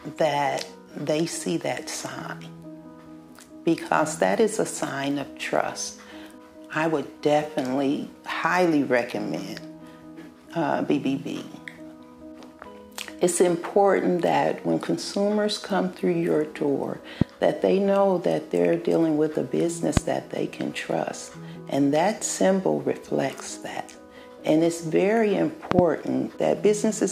that they see that sign because that is a sign of trust. I would definitely highly recommend uh, BBB. It's important that when consumers come through your door, that they know that they're dealing with a business that they can trust. And that symbol reflects that. And it's very important that businesses